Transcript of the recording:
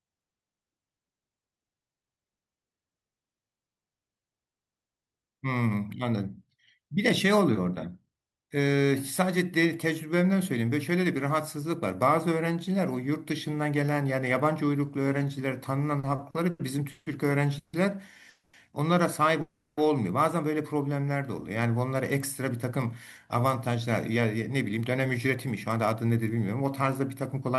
Hmm, anladım. Bir de şey oluyor orada. Ee, sadece de- tecrübemden söyleyeyim. Ve şöyle de bir rahatsızlık var. Bazı öğrenciler o yurt dışından gelen yani yabancı uyruklu öğrencilere tanınan hakları bizim Türk öğrenciler onlara sahip olmuyor. Bazen böyle problemler de oluyor. Yani onlara ekstra bir takım avantajlar ya, ya ne bileyim dönem ücreti mi şu anda adı nedir bilmiyorum. O tarzda bir takım